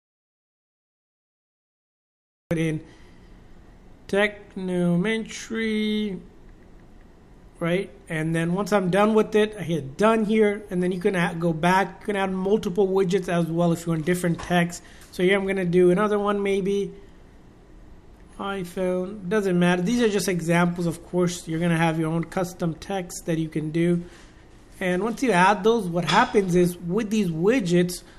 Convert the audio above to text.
in Technomentary right? And then once I'm done with it, I hit done here, and then you can add, go back. You can add multiple widgets as well if you want different text. So here I'm gonna do another one maybe. iPhone, doesn't matter. These are just examples, of course. You're gonna have your own custom text that you can do. And once you add those, what happens is with these widgets,